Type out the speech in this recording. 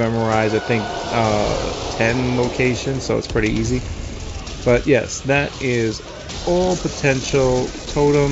memorize, I think, uh, 10 locations, so it's pretty easy. But yes, that is all potential totem